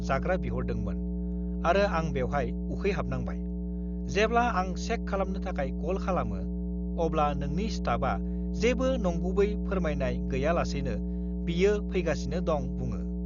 जाग्रा बिहरदोंमोन, आरो आं बेवहाय उखैहाबनांबाय। जेब्ला आं चेक खालामनो थाखाय कल खालामो, अब्ला नोंनि स्टाफआ जेबो नंगुबै फोरमायनाय गैयालासेनो बियो फैगासिनो दं बुङो।